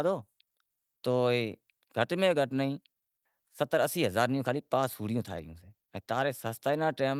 جو تو گھٹ میں گھٹ ستر اسی ہزار پانس سوڑیوں تھائے، تاں رے سستائی رے ٹیم